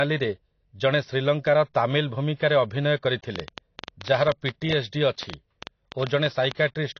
'ତେନାଲି'ରେ ଜଣେ ଶ୍ରୀଲଙ୍କାର ତାମିଲ୍ ଭୂମିକାରେ ଅଭିନୟ କରିଥିଲେ, ଯାହାର ପିଟିଏସ୍‌ଡି ଅଛି ଓ ଜଣେ ସାଇକାଟ୍ରିଷ୍ଟ୍‌ଙ୍କ